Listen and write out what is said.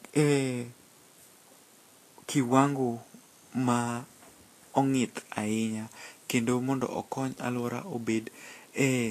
e kiwango ma ong'ith ahinya kendo mondo okony alwora obed e